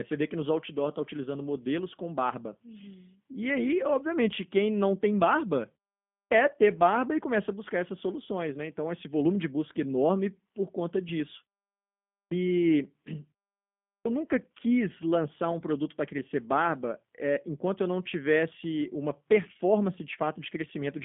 você vê que nos outdoor está utilizando modelos com barba. Uhum. E aí, obviamente, quem não tem barba quer ter barba e começa a buscar essas soluções, né? Então, esse volume de busca enorme por conta disso. E eu nunca quis lançar um produto para crescer barba é, enquanto eu não tivesse uma performance de fato de crescimento de